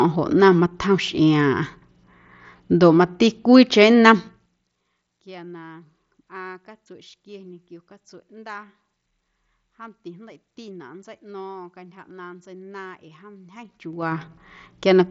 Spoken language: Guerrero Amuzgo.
joꞌ ꞌnaⁿ matjom xꞌiaaⁿꞌaⁿ ndoꞌ mati cwiicheⁿ nnom quia na mꞌaaⁿ catsueꞌxquie ñequio catsueꞌndaa jom tijndeiꞌtinaꞌ nntseiꞌno̱o̱ⁿꞌo̱ⁿ cantyja ꞌnaaⁿ ntseinaaⁿ ee jom chiuuwaa quia na